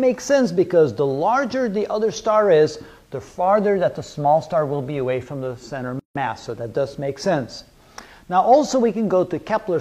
makes sense because the larger the other star is, the farther that the small star will be away from the center mass. So that does make sense. Now also we can go to Kepler's